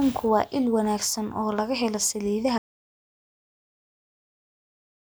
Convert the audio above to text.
waa il wanaagsan oo laga helo saliidaha